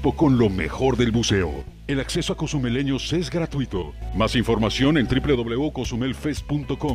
con lo mejor del buceo. El acceso a Cozumeleños es gratuito. Más información en www.cozumelfest.com